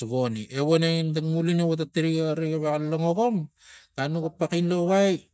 goni. E voneng ani tang ngulina votigiri nuvex a langokom gan nugapaxin lougai